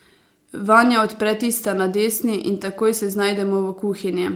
Vanja odpre tista na desni in takoj se znajdemo v kuhinji.